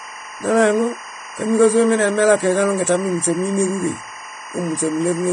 Naɭale ŋõ kámiġazo mienelemelake kaɭongen muśemuini nérurei? Ómu muśemuɭeru